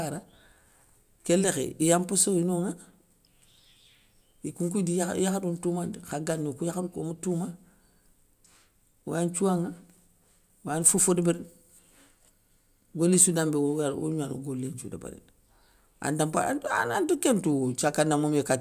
nkara, ké lékhé iya mpossoyé nonŋa. Ikounkou idi ya yakharou ntoumandi, kha gani okou yakharou kou oma touma, oya nthiouwanŋa, oyane fofo débérini, goléssou dambé oyiméyano golé nthiou débérini. Anda mpa anti kéntouwo saka na momé kati